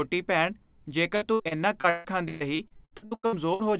ਛੋਟੀ ਭੈਣ, ਜੇਕਰ ਤੂੰ ਏਨਾ ਘੱਟ ਖਾਂਦੀ ਰਹੀ ਤਾਂ ਤੂੰ ਕਮਜ਼ੋਰ ਹੋ